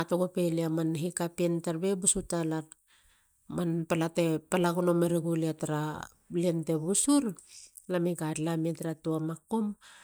man hikapien tar be busu talar. Man pala te pala gono meregulia tru len te busur. lame ka tala mia tara tua makum.